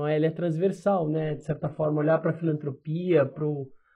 é, ele é transversal, né? De certa forma, olhar para a filantropia, para